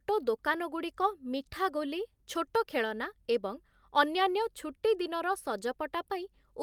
ଛୋଟ ଦୋକାନଗୁଡ଼ିକ ମିଠାଗୋଲି, ଛୋଟ ଖେଳନା ଏବଂ ଅନ୍ୟାନ୍ୟ ଛୁଟିଦିନର ସଜପଟା ପାଇଁ